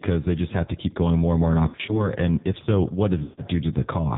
because they just have to keep going more and more and offshore? And if so, what does do to the costs?